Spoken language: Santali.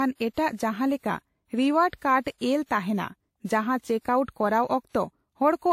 ᱮᱴᱟᱜ ᱡᱟᱦᱟᱸ ᱞᱮᱠᱟ ᱨᱤᱣᱭᱟᱨᱰ ᱠᱟᱨᱰ ᱮᱞ ᱛᱟᱦᱮᱸᱱᱟ ᱡᱟᱦᱟᱸ ᱪᱮᱠᱼᱟᱣᱩᱴ ᱠᱚᱨᱟᱣ ᱚᱠᱛᱚ ᱦᱚᱲ ᱠᱚ